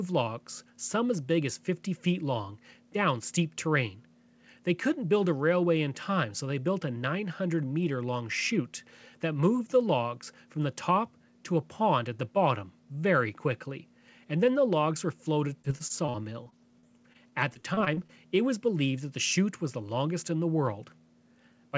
logs, some as big as 50 feet long, down steep terrain. They couldn't build a railway in time, so they built a 900 meter long chute that moved the logs from the top to a pond at the bottom very quickly, and then the logs were floated to the sawmill. At the time, it was believed that the chute was the longest in the world. By